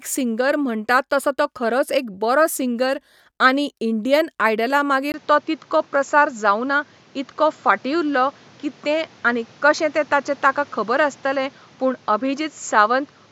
singer म्हणटा तसो तो खरोच एक बरो सिंगर आनी इंडियन आयडला मागीर तो तितको प्रसार जावना इतको फाटीं उरलो कि तें आनी कशें तें ताचें ताका खबर आसतलें पूण अभिजीत सावंत